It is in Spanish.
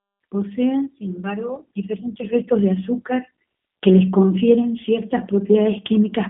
Poseen, sin embargo, diferentes restos de azúcar que les confieren ciertas propiedades químicas